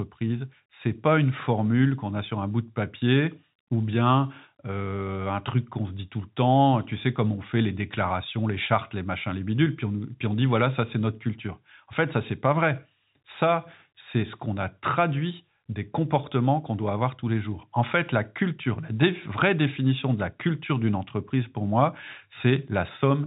entreprise, c'est pas une formule qu'on a sur un bout de papier ou bien euh, un truc qu'on se dit tout le temps, tu sais, comme on fait les déclarations, les chartes, les machins, les bidules, puis on, dit, voilà, ça c'est notre culture. En fait, ça c'est pas vrai. Ça, c'est ce qu'on a traduit des comportements qu'on doit avoir tous les jours. En fait, la culture, la vraie définition de la culture d'une entreprise, pour moi, c'est la somme